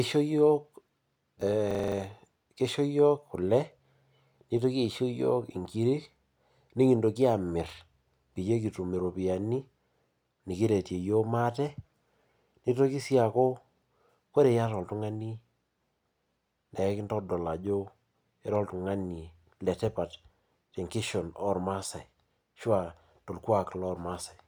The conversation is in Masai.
Kisho yiok kule, nitoki aisho yiok inkirik, nikintoki amir nikitum iropiyiani nikiretie yiok maate, nitoki si aku ore yata oltung'ani nekintodol ajo ira oltung'ani letipat tenkishon ormaasai, ashua torkuak lormasai.